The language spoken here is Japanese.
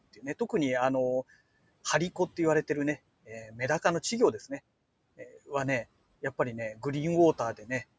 っていうね。特に、あの、ハリコって言われてるね、えー、メダカの稚魚ですね、えー、はね、やっぱりねグリーンウォーターでね